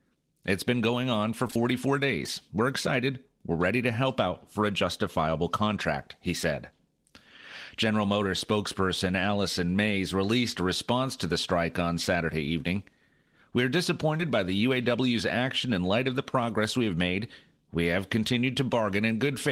It's been going on for 44 days. We're excited. We're ready to help out for a justifiable contract, he said. General Motors spokesperson Allison Mays released a response to the strike on Saturday evening. We are disappointed by the UAW's action in light of the progress we have made we have continued to bargain in good